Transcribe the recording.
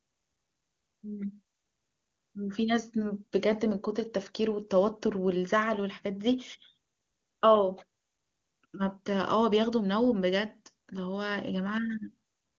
مم. وفي ناس بجد من كتر التفكير والتوتر والزعل والحاجات دي اه ما بت... اه بياخدوا منوم بجد اللي هو يا جماعة